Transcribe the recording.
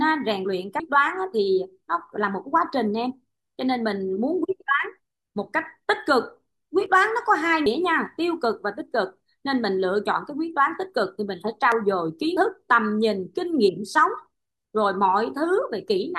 á, rèn luyện cách quyết đoán á, thì nó là một cái quá trình em cho nên mình muốn quyết một cách tích cực quyết đoán nó có hai nghĩa nha tiêu cực và tích cực nên mình lựa chọn cái quyết đoán tích cực thì mình phải trau dồi kiến thức tầm nhìn kinh nghiệm sống rồi mọi thứ về kỹ